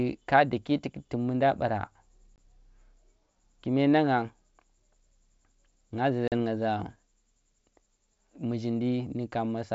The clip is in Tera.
ka daki tukti munda para kume nangua nga zuran nga za muzhindi nika masa